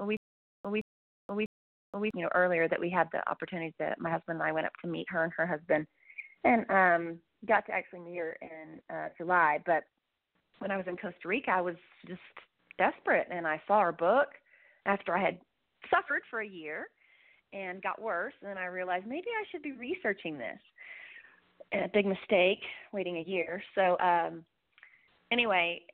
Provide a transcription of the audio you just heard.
you know earlier that we had the opportunity that my husband and I went up to meet her and her husband, and um, got to actually meet her in uh, July. But when I was in Costa Rica, I was just desperate, and I saw her book after I had suffered for a year and got worse. And then I realized maybe I should be researching this. And a big mistake, waiting a year. So um, anyway,